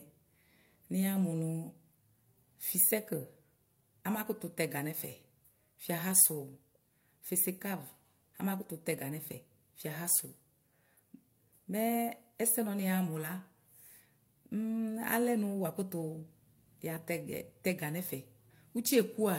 neyamʋ nʋ fuisɛk amakʋtʋ tɛ ɛga nɛf̂ɛ fiaha sʋ, fesekav amakʋtʋ tɛ ɛga nɛfɛ fiaha sʋ mɛ ɛsɛ nɔ niyamʋ la um alɛnʋ wakʋtʋ yatɛgɛ tɛ̧̧̌ ɛga nɛfɛ. Ustiekʋa